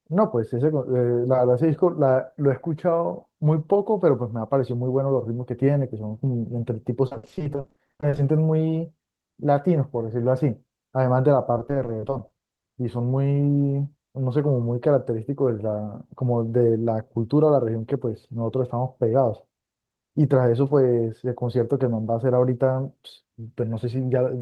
No, pues ese, co- eh, la verdad ese disco la- lo he escuchado muy poco, pero pues me ha parecido muy bueno los ritmos que tiene, que son como entre tipo salsita, o sea, se sienten muy latinos, por decirlo así, además de la parte de reggaetón, y son muy, no sé, como muy característicos de la, como de la cultura o la región que pues nosotros estamos pegados. Y tras eso, pues el concierto que el man va a hacer ahorita, pues, pues, no sé si ya lo,